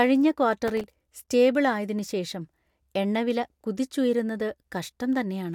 കഴിഞ്ഞ ക്വാർട്ടറിൽ സ്റ്റേബിൾ ആയതിനു ശേഷം എണ്ണവില കുതിച്ചുയരുന്നത് കഷ്ടം തന്നെയാണ്.